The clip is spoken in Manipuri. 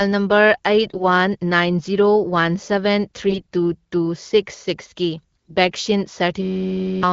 number eight, one, nine, zero, one seven, three two, two six ꯁꯤꯛꯁꯀꯤ ꯕꯦꯛꯁꯤꯟ ꯁꯔꯇꯤꯐꯤꯀꯦꯠ